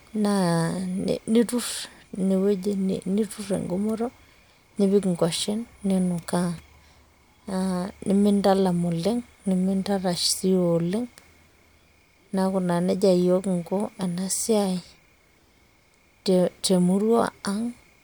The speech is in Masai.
naa nitur ine wueji, nitur egumoto, nipik inkwashen ninukaa. nimintalam oleng nimintatash sii oleng. neeku nejia iyiook kino ena siai temurua nag